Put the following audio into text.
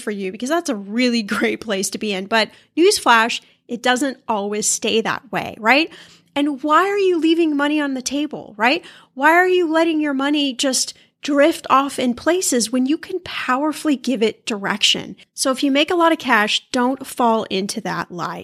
for you because that's a really great place to be in. But newsflash, it doesn't always stay that way, right? And why are you leaving money on the table, right? Why are you letting your money just drift off in places when you can powerfully give it direction. So if you make a lot of cash, don't fall into that lie.